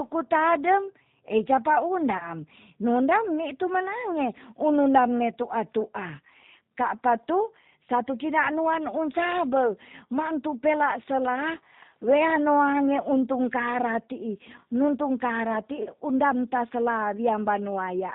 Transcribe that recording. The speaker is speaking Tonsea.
dukut tadem e capa undam. nundam ni tu menange ununane tu'a tua. kaa pa tu satu kina nuan un sabel, maang tu pela sela wean noange un tungkara ti'i. nun tungkara ti undam ta sela wian banua